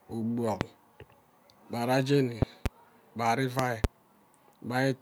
ugbok, ugbara jeni, ugbara ivai, ugbai